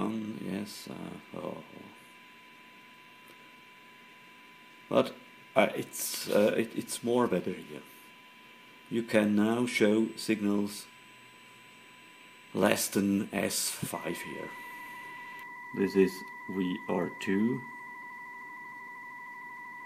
1 yes uh, oh. but uh, it's uh, it, it's more better here you can now show signals less than S5 here this is we are 2